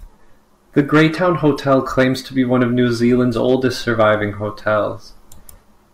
The Greytown Hotel claims to be one of New Zealand's oldest surviving hotels.